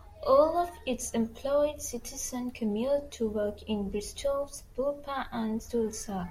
All of its employed citizens commute to work in Bristow Sapulpa and Tulsa.